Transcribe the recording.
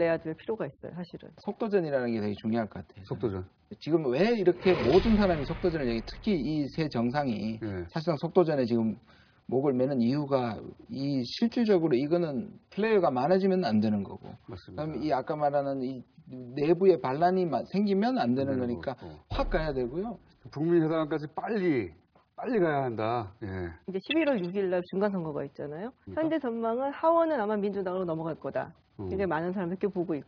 내야 될 필요가 있어요, 사실은. 속도전이라는 게 되게 중요할 것 같아요. 속도전. 지금 왜 이렇게 모든 사람이 속도전을 얘기, 특히 이 세 정상이 네. 사실상 속도전에 지금 목을 매는 이유가 이 실질적으로 이거는 플레이어가 많아지면 안 되는 거고. 맞습니다. 그다음에 이 아까 말하는 이 내부의 반란이 생기면 안 되는 네, 거니까 네, 네. 확 가야 되고요. 북미 회담까지 빨리 빨리 가야 한다. 예. 이제 11월 6일 날 중간 선거가 있잖아요. 그러니까? 현대 전망은 하원은 아마 민주당으로 넘어갈 거다. 음. 굉장히 많은 사람들이 이렇게 보고